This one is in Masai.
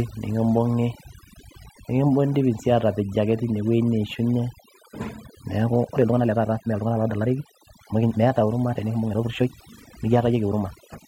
nikimbungi, ekindimi si atepejoi teinewueji neishunye, neaku ore ltunganak le taata me ltunganak ladalareki ,amu meeta uruma tenekimbung ira orpurishoi mekiatayieki uruma,